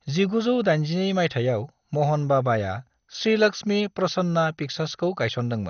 1982 मायथायाव महन बाबाआ श्री लक्ष्मी प्रसन्ना पिक्चार्सखौ गायसनदोंमोन।